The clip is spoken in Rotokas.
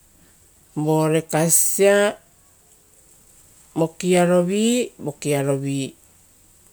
vore kasisia vokiarovi vokiarovi